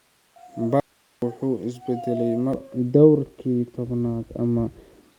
wuu is beddelay dhawrkii toddobaad ama